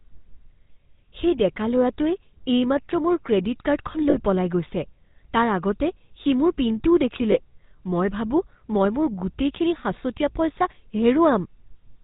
সেই ডেকা ল'ৰাটোৱে এইমাত্ৰ মোৰ ক্ৰেডিট কাৰ্ডখন লৈ পলাই গৈছে। তাৰ আগতে সি মোৰ পিনটোও দেখিলে। মই ভাবোঁ মই মোৰ গোটেইখিনি সাঁচতীয়া পইচা হেৰুৱাম।